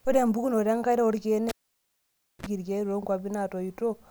Ore embukokinoto enkare oorkiek naa irkiek toonkwapi naatoito